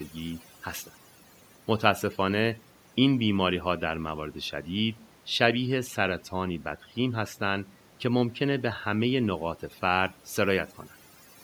هستند. متاسفانه این بیماری ها در موارد شدید شبیه سرطانی بدخیم هستند که ممکنه به همه نقاط فرد سرایت کنند.